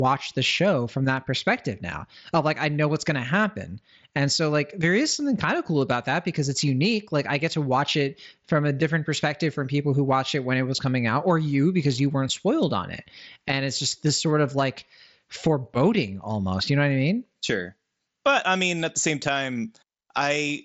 watch the show from that perspective now of like, I know what's going to happen. And so, like, there is something kind of cool about that because it's unique. Like, I get to watch it from a different perspective from people who watched it when it was coming out or you because you weren't spoiled on it. And it's just this sort of like foreboding almost. You know what I mean? Sure. But I mean, at the same time, I